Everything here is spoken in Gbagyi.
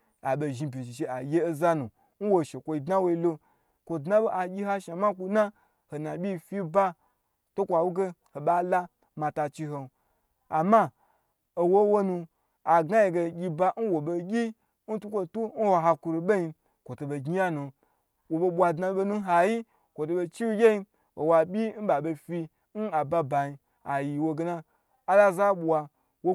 Aɓo zhni bin chiche, a gye azanu, nwo n shekwoyi dnawoi lo, kwo dna ɓo agyi ha shnama kwo na, ho na ɓyi-i fyi n ba, to kwa wu ge ho ɓa la matachi hon, amma awo n wonyi, agnayi ge gyiba n woɓo gyinyi, n twukwo twu n wa hakuri ɓonyi, kwo to ɓo gnyi ya nu, wo ɓo ɓwa dna ɓo nun nayi, kwoto ɓo chiwyi gye yin, owa ɓyi n ɓaɓo fyin ababa nyi, ayiwo gena, alaza ɓwa, wo